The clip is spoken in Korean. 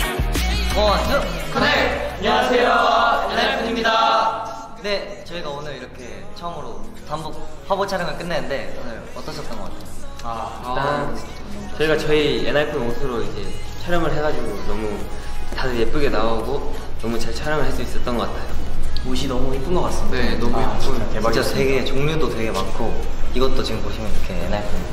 저희가 오늘 이렇게 처음으로 단복 화보 촬영을 끝냈는데 오늘 어떠셨던 것 같아요? 아, 일단 아, 저희가 저희 엔하이픈 옷으로 이제 촬영을 해가지고 너무 다들 예쁘게 나오고 너무 잘 촬영을 할 수 있었던 것 같아요. 옷이 너무 예쁜 것 같습니다. 네, 너무 아, 예쁜. 진짜, 대박 진짜 되게 종류도 되게 많고 이것도 지금 보시면 이렇게 엔하이픈.